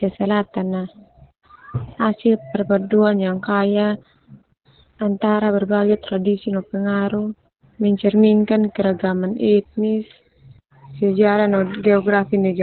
Selatan ah hasil perpaduan yang kaya antara berbagai tradisi no pengaruh, mencerminkan keragaman etnis, sejarah no geografi negara